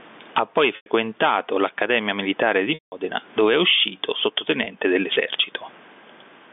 Ha poi frequentato l'accademia militare di Modena, dove è uscito sottotenente dell'esercito.